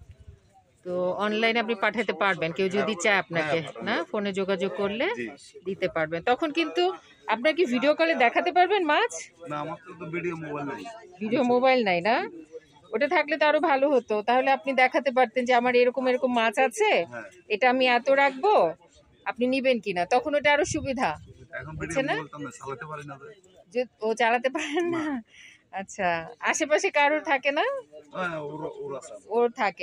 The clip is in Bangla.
তো অনলাইনে আপনি পাঠাতে পারবেন কেউ যদি চায় আপনাকে হ্যাঁ, না ফোনে যোগাযোগ করলে দিতে পারবেন তখন কিন্তু আপনাকে ভিডিও কলে দেখাতে পারবেন মাছ ভিডিও মোবাইল নাই ভিডিও মোবাইল নাই না ওটা থাকলে তো আরো ভালো হতো তাহলে আপনি দেখাতে পারতেন যে আমার এরকম এরকম মাছ হ্যাঁ। আছে এটা আমি এত রাখবো আপনি নিবেন কিনা তখন ওটা আরো সুবিধা বুঝছে না ও চালাতে পারেন না আচ্ছা আশেপাশে কারোর থাকে না হ্যাঁ, ওর থাকে